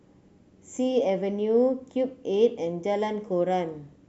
Sea Avenue Cube Eight and Jalan Koran